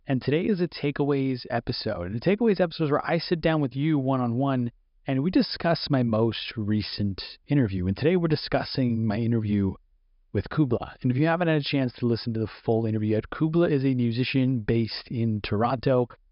and today is a takeaways episode. And the takeaways episode is where I sit down with you one on one and we discuss my most recent interview. And today we're discussing my interview with Kubla. And if you haven't had a chance to listen to the full interview yet, Kubla is a musician based in Toronto.